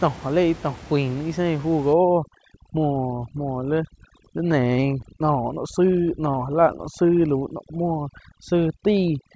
tóh gá leig íh cuain náh ih zein fúh góh muoh-muoh lí neih nóh zaig, gá lá no zaig lauh muo, zaig taí áh